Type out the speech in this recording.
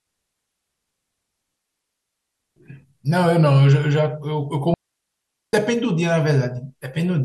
Não, eu não. Eu já, eu, já- eu- eu como Depende do dia, na verdade. Depende do